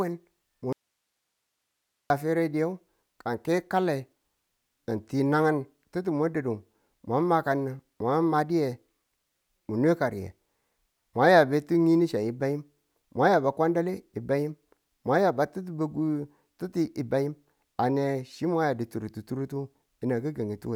nabwen mwa ya fere diyang ka ng ke kale, ng ti nangu ti̱tu mwa dadu mwa ma kan mwa ma diyeng mu ne ka riye mwa ya bitu ni ni chi bayim mwa ya ba kwandale bayim mwa ya ba ti̱ttu bubu titi bayam ane chi mwa ya tu churtuchurtu yinang gi̱gang tu